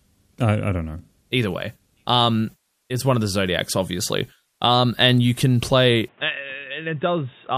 I, I don't know. Either way, um, it's one of the zodiacs, obviously. Um, and you can play, and it does